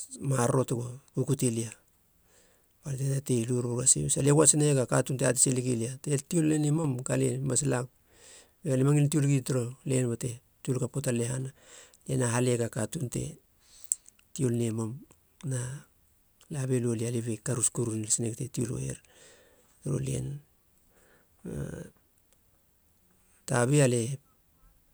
maroro tego kukuti lia, balia te tate lu boroborog a sebis. Lie uats gi turu len bate tioliga poata lehana, lie na halega katuun te tiol ne mam, na la belo lia, lia be karos koru las neg te tiol uaier turu len, a tabi alie